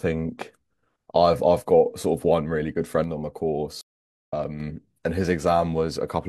think I've I've got sort of one really good friend on the course, um, and his exam was a couple